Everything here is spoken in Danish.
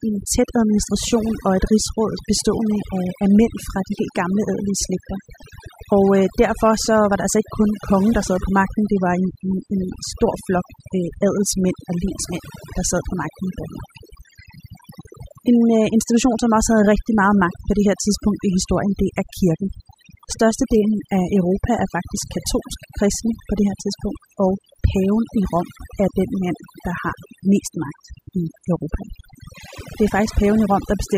en tæt administration og et rigsråd bestående af, af mænd fra de helt gamle adelige slægter. Og øh, derfor så var der altså ikke kun kongen, der sad på magten, det var en, en, en stor flok øh, adelsmænd og lensmænd, der sad på magten i Danmark. En øh, institution, som også havde rigtig meget magt på det her tidspunkt i historien, det er kirken. Størstedelen af Europa er faktisk katolsk kristne på det her tidspunkt, og paven i Rom er den mand, der har mest magt i Europa. Det er faktisk paven i Rom, der bestemmer